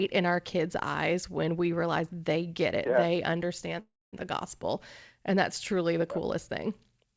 in our kids' eyes when we realize they get it, yeah. they understand the gospel. And that's truly the coolest thing.